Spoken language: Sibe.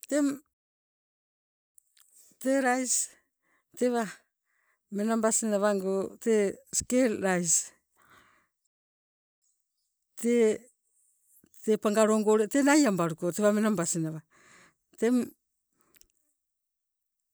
teng tee lais tewa menabas nawango tee skel lais tee pangalogo tee naiambaluko, teng